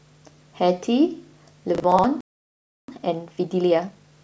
Hattie Levon and Fidelia